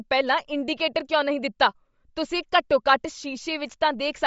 ਪਹਿਲਾਂ ਇੰਡੀਕੇਟਰ ਕਿਉਂ ਨਹੀਂ ਦਿੱਤਾ? ਤੁਸੀਂ ਘੱਟੋ ਘੱਟ ਸ਼ੀਸ਼ੇ ਵਿੱਚ ਤਾਂ ਦੇਖ